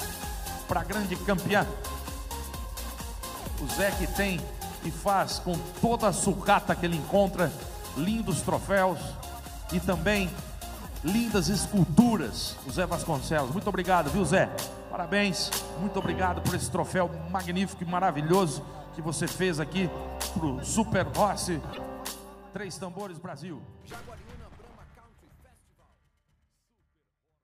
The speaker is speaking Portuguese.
para a grande campeã. O Zé que tem e faz com toda a sucata que ele encontra lindos troféus e também lindas esculturas. O Zé Vasconcelos, muito obrigado, viu, Zé? Parabéns, muito obrigado por esse troféu magnífico e maravilhoso que você fez aqui para o Super Rossi Três Tambores Brasil. Jaguariúna Brahma Country Festival. Super